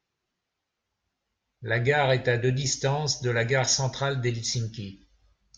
La gare est à de distance de la Gare centrale d'Helsinki.